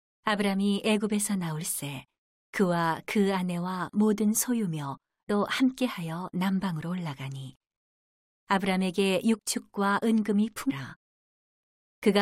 아브람이 애굽에서 나올새 그와 그 아내와 모든 소유며 롯도 함께하여 남방으로 올라가니 아브람에게 육축과 은금이 풍부하였더라. 그가